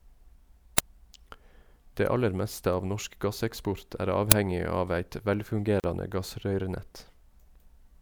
Det aller meste av norsk gasseksport er avhengig av eit velfungerande gassrøyrnett.